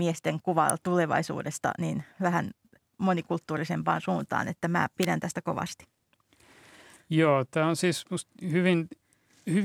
miesten kuvaa tulevaisuudesta niin vähän monikulttuurisempaan suuntaan, että mä pidän tästä kovasti. Joo, tämä on siis hyvin hyvin